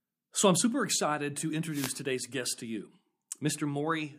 So I'm super excited to introduce today's guest to you, Mr. Maury